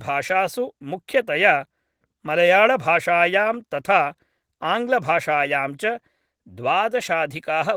प्रमुखभाषासु मुख्यतया मलयाळभाषायां तथा आङ्ग्लभाषायां च द्वादशाधिकाः